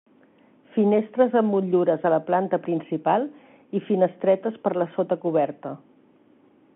Finestres amb motllures a la planta principal i finestretes per la sota coberta.